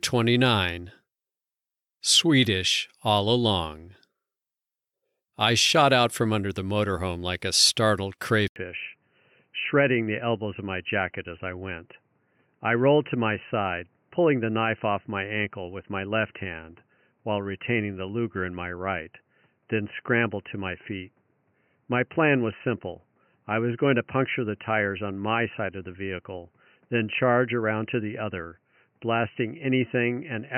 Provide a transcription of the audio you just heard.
29 Swedish All Along I shot out from under the motorhome like a startled crayfish, shredding the elbows of my jacket as I went. I rolled to my side, pulling the knife off my ankle with my left hand while retaining the Luger in my right, then scrambled to my feet. My plan was simple. I was going to puncture the tires on my side of the vehicle, then charge around to the other blasting anything and